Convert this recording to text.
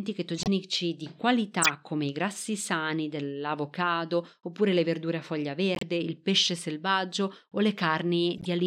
chetogenici di qualità come i grassi sani dell'avocado oppure le verdure a foglia verde, il pesce selvaggio o le carni di